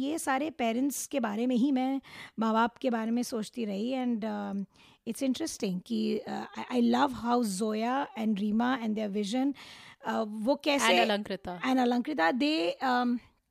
ये सारे पेरेंट्स के बारे में ही मैं माँ बाप के बारे में सोचती रही and it's interesting uh, I, love how zoya and rima and their vision uh, wo kaise, and alankrita they um,